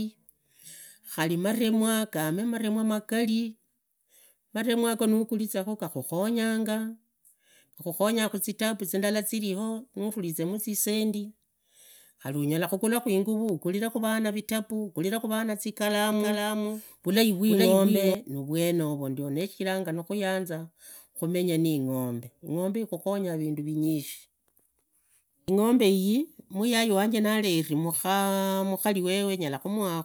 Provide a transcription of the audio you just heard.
khari navermwa gaanze maremwa magali, maduuma yago nuuguliza khu gakhukhonyanga. Gakhukhonya muzitabu zindi ziriono nuruviza zisendi, khari unyala khugurakhu inguvu ugariku vana vitabu vana zikalamo vulai vwing'ombe ni vwenovo, ne shichiranga nakhuyanza khumenya niingombe. Ingombe ikhukhonya vindu vinyishi ing'ombe ii, muyai wanje nareri mukhari wewe nyala khumuukhu